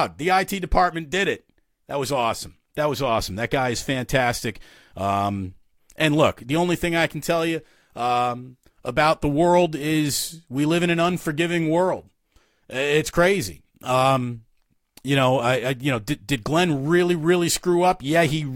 The IT department did it. That was awesome. That was awesome. That guy is fantastic. Um, and look, the only thing I can tell you um, about the world is we live in an unforgiving world. It's crazy. Um, you know, I, I, you know, did, did Glen really, really screw up? Yeah, he